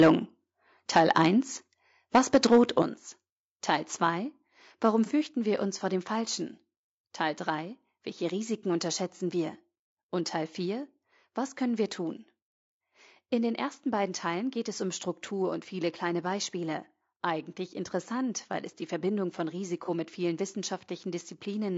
Teil 1. Was bedroht uns? Teil 2. Warum fürchten wir uns vor dem Falschen? Teil 3. Welche Risiken unterschätzen wir? Und Teil 4. Was können wir tun? In den ersten beiden Teilen geht es um Struktur und viele kleine Beispiele. Eigentlich interessant, weil es die Verbindung von Risiko mit vielen wissenschaftlichen Disziplinen